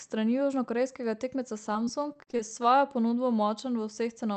s strani južnokorejskega tekmeca Samsung, ki je s svojo ponudbo močan v vseh